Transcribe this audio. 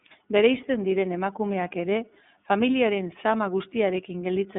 Bereizten diren emakumeak ere, familiaren zama guztiarekin gelditzen